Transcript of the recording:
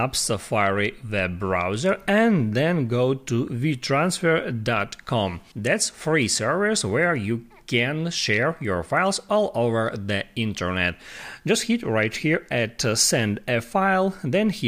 up Safari web browser and then go to wetransfer.com. That's free service where you can share your files all over the internet. Just hit right here at uh, send a file, then hit